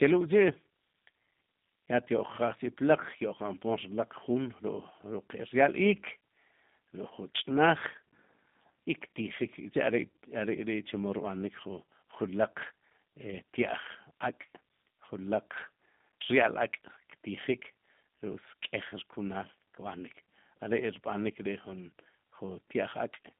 k'chi'yaa tyo'q qaaj k'chi' plaq kyo'qaampoon rlaq juun ruk' qe ryál iik ruk'jun ch'naaj i ktijik kçhi'are are ri chemo rb'anik ju julaq e tya'j ak' ju laq rya'l ak'ktijik ruk'sk'ej rkunal kb'anik. are rb'anik ri'jun tya'j ak'